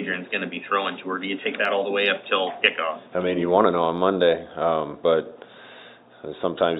Adrian's going to be throwing to, or do you take that all the way up till kickoff? I mean, you want to know on Monday, um, but sometimes